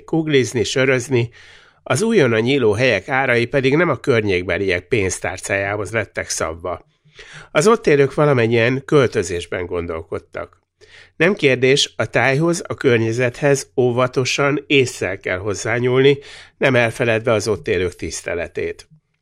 kuglizni, sörözni, az újonnan nyíló helyek árai pedig nem a környékbeliek pénztárcájához lettek szabva. Az ott élők valamennyien költözésben gondolkodtak. Nem kérdés, a tájhoz, a környezethez óvatosan észre kell hozzányúlni, nem elfeledve az ott élők tiszteletét.